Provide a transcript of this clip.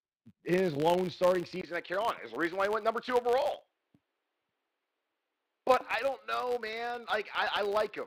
in his lone starting season at Carolina. Is the reason why he went number two overall. But I don't know, man. Like I, I like him,